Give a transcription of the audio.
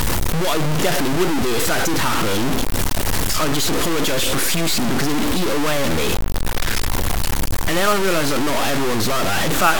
what I definitely wouldn't do if that did happen, I'd just apologize profusely because it would eat away at me. And then I realized that not everyone's like that. In fact,